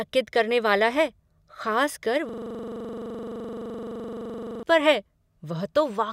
चकित करने वाला है, खास कर पर है, वह तो